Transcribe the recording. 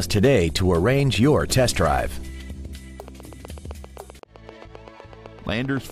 today to arrange your test drive. Landers